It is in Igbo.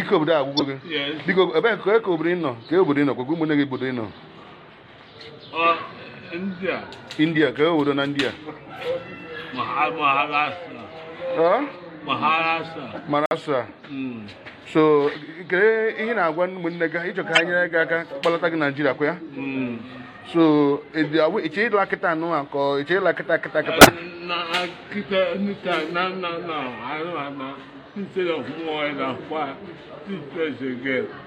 ike obodo agwụgo gị biko ebee ka obodo ị nọ ka obodo ị nọ kwa ụmụnne gị obodo ị nọ Oh, India. India, ka udah na Mahal, Maharashtra. Huh? Maharashtra. Maharashtra. Hmm. So, kere ihe na-agwa ụmụnne gị ịchọ ka anyị gị aka kpalata gị Naijiria kwa ya? Hmm. So, iche ịla kita anụ a kita iche ịla kita kita kita. Na kita nita na na na anụ ana instead of more than five, six years ago.